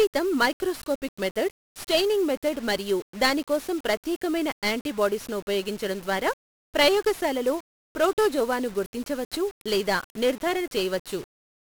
Microscopic method, staining method మరియు దాని కోసం ప్రత్యేకమైన యాంటీబాడీస్ను ఉపయోగించడం ద్వారా ప్రయోగశాలలో ప్రోటోజోవాను గుర్తించవచ్చు లేదా నిర్ధారణ చేయవచ్చు.